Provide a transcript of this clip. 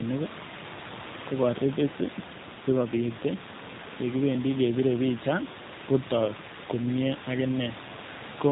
ko koribis sikobit tii yekibendii kebire pichaa kotok komie ak inee, ko